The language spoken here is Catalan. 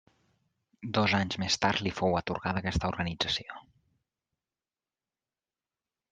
Dos anys més tard li fou atorgada aquesta organització.